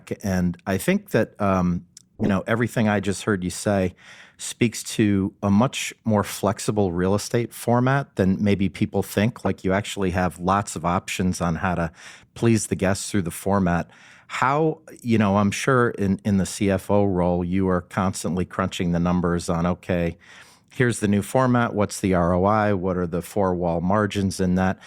and I think that um, you know everything I just heard you say speaks to a much more flexible real estate format than maybe people think. Like you actually have lots of options on how to please the guests through the format. How, you know, I'm sure in, in the CFO role, you are constantly crunching the numbers on, okay, here's the new format, what's the ROI, what are the four wall margins in that.